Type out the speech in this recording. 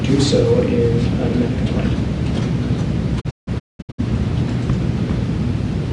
do so in an amended complaint.